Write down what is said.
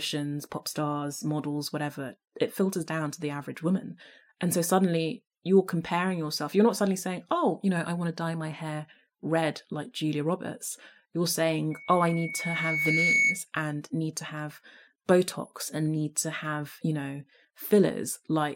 musicians, pop stars, models, whatever. It filters down to the average woman. And so suddenly you're comparing yourself. You're not suddenly saying, oh, you know, I want to dye my hair red like Julia Roberts. You're saying, oh, I need to have veneers and need to have Botox and need to have, you know, fillers, like,